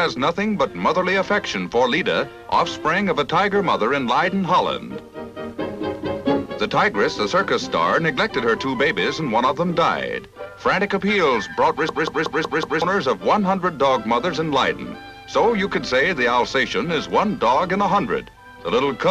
has nothing but motherly affection for Lida, offspring of a tiger mother in Leiden, Holland. The tigress, the circus star, neglected her two babies and one of them died. Frantic appeals brought owners of 100 dog mothers in Leiden. So you could say the Alsatian is one dog in a hundred. The little cub